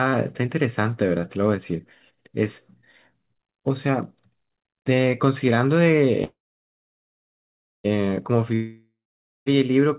está interesante, ¿verdad? Te lo voy a decir. Es, o sea, te, considerando de, eh, como ficción serie, libro,